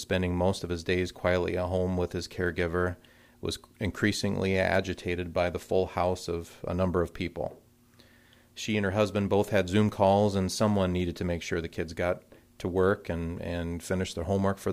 spending most of his days quietly at home with his caregiver, was increasingly agitated by the full house of a number of people. She and her husband both had Zoom calls, and someone needed to make sure the kids got to work and, and finish their homework for